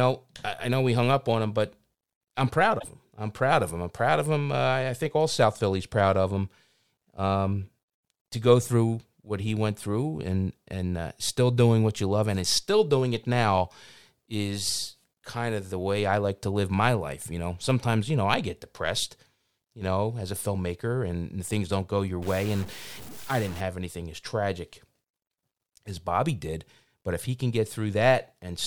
know, I, I know we hung up on him, but I'm proud him. I'm proud of him. I'm proud of him. Uh, I think all South Philly's proud of him um, to go through what he went through and and uh, still doing what you love and is still doing it now is kind of the way I like to live my life. You know, sometimes, you know, I get depressed, you know, as a filmmaker and, and things don't go your way. And I didn't have anything as tragic as Bobby did. But if he can get through that and